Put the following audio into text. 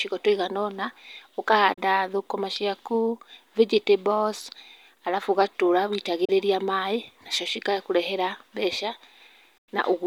tũcigo tũiganona, ũkahanda thũkũma ciaku, vegetables, arabu ũgatũra ũitagĩrĩria maĩ, nacio cigakũrehera mbeca na ũguni